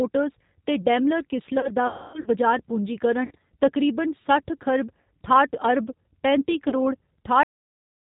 Motors ते Daimler Chrysler दा कुल बजार पूँजीकरण तकरीबन सट्ठ खरब ठाठ अरब पैंत्ती करोड़ ठाठ रपेऽ